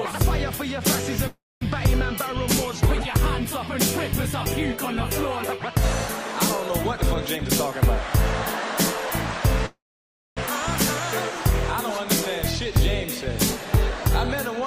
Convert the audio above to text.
Fire for your faces and batty man barrel wars. Put your hands up and trip as I puke on the floor. I don't know what the fuck James is talking about. I don't understand shit James says. I met him